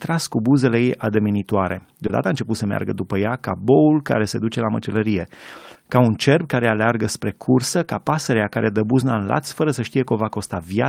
atras cu buzele ei ademenitoare. Deodată a început să meargă după ea ca boul care se duce la măcelărie, ca un cerb care aleargă spre cursă, ca pasărea care dă buzna în laț fără să știe că o va costa